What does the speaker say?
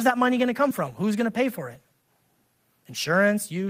that money gonna come from? Who's gonna pay for it? Insurance, you,